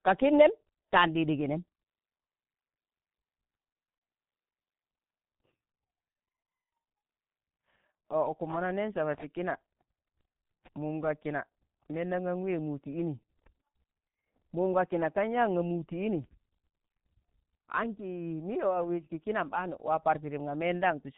ka kin nem taan ɗikɗigi nem. ọ ukum mọ na neen saba ki kina mum ga kina mendam gan wee mu ti ini, mum ga kina kan yaan ga mu̱u ti ini, anki miye waa weez ki kinam ɓaanu, waa par piidim ga mendam, ti